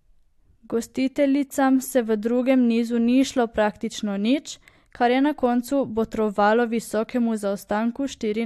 Gostiteljicam se v drugem nizu ni izšlo praktično nič, kar je na koncu botrovalo visokemu zaostanku